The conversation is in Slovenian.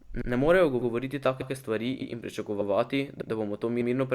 Ne morejo govoriti take stvari in pričakovati, da bomo to mirno